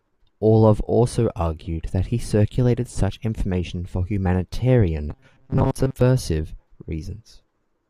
Orlov also argued that he circulated such information for humanitarian, not subversive, reasons.